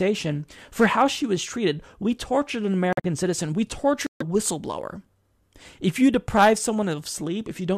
compensation for how she was treated. We tortured an American citizen, we tortured whistleblower. If you deprive someone of sleep, if you don't